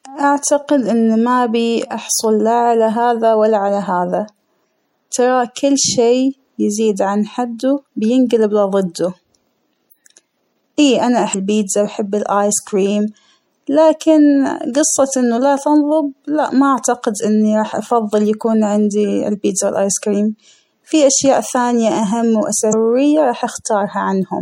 أعتقد أن مأبى أحصل لا على هذا ولا على هذا ، ترى كل شى يزيد عن حده بينجلب لضضه ، إى أنا البيزا أحب الأيس كريم ، لكن قصة إنه لا تنضب لا ما أعتقد إنى أفضل يكون عندى البيزا الأيس كريم ، فى أشياء ثانية أهم وأساسية وضرورية راح أختارها عنهم.